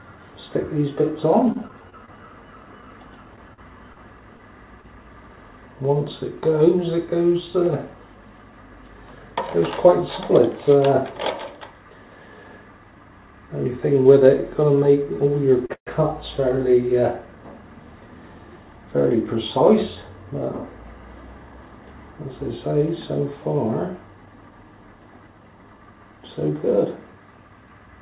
stick these bits on. once it goes, it goes, uh, goes quite solid. Uh, only thing with it, you've got to make all your cuts fairly, uh, fairly precise. Well, as I say, so far, so good.